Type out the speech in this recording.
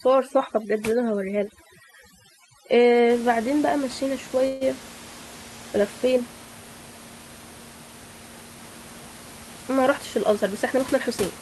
الصور تحفة بجد لازم هوريها لك آه بعدين بقى مشينا شوية لفينا ما رحتش الازهر بس احنا رحنا الحسين